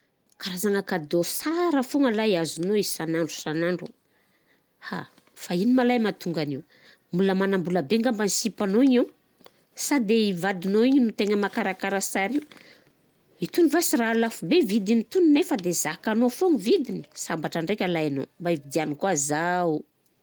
Karazagna kadô sara foana lay azonao isanandro isanandro. Ha, fa ino ma lahy mahatonga an'io? Olona manam-bola be ngamba sipanao igny an? Sa de i vadinao igny no tegna mahakarakara sara? Itony ve sy raha lafo be vidin'itony nefa de zakanao foana i vidiny? Sambatra ndraika lahy anao, mba ividiano koà zaho.